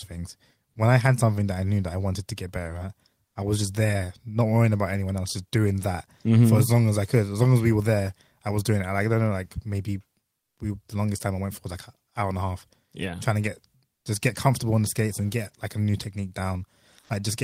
things. When I had something that I knew that I wanted to get better at, I was just there, not worrying about anyone else, just doing that mm-hmm. for as long as I could. As long as we were there, I was doing it. Like I don't know, like maybe we the longest time I went for was like an hour and a half. Yeah, trying to get just get comfortable on the skates and get like a new technique down, like just